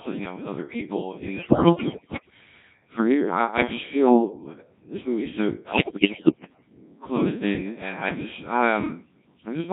you know with other people in this world and for here I, I just feel this movie's so tightly closed in and I just um I just